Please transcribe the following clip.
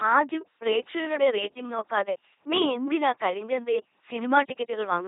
ആദ്യം പ്രേക്ഷകരുടെ റേറ്റിംഗ് നോക്കാതെ നീ എന്തിനാ കരിഞ്ചന്തയിൽ സിനിമാ ടിക്കറ്റുകൾ വാങ്ങുന്നേ